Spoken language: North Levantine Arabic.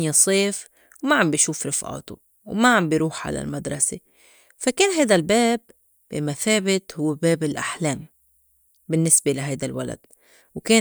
صيف وما عم بي شوف رفئاتو وما عم بي روح على المدرسة، فا كان هيدا الباب بي مثابة هوّ باب الأحلام بالنّسبة لهيدا الولَد، وكان